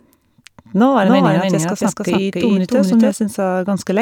Nå er det meningen at jeg skal snakke i to minutter, som jeg synes er ganske